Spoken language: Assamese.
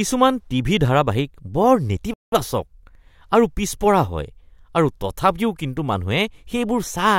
কিছুমান টিভি ধাৰাবাহিক বৰ নেতিবাচক আৰু পিছপৰা হয় আৰু তথাপিও কিন্তু মানুহে সেইবোৰ চায়।